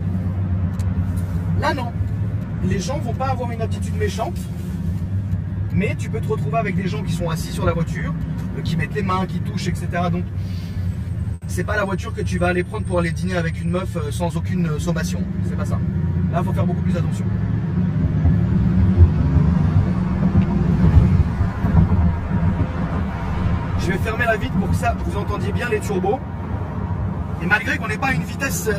Là, non. Les gens vont pas avoir une attitude méchante, mais tu peux te retrouver avec des gens qui sont assis sur la voiture, euh, qui mettent les mains, qui touchent, etc. Donc, c'est pas la voiture que tu vas aller prendre pour aller dîner avec une meuf euh, sans aucune sommation. C'est pas ça. Là, il faut faire beaucoup plus attention. vais fermer la vitre pour que ça, vous entendiez bien les turbos. Et malgré qu'on n'est pas une vitesse,